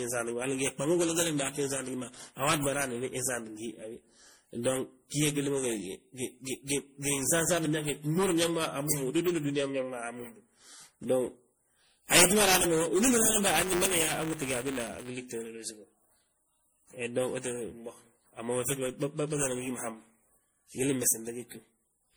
nga saanti ngi hi ma, hali nga a gbago golla gele gdaatu, insaanti ngi hi ma, a waati ma raanini insaanti ngi hí a wi. Dong gi ge gwili ma húri gi saansaante, uduulu biñaŋ, wi duduulu dúniyaa biñaŋ ma a momu. Dong ayeti ma raana mo, winooni raanan be, umada yaa a wina gwili gtenolosi go, he boŋ fo bâtoona ngi gi ma hamma ndi gii mmegsente gi gíw.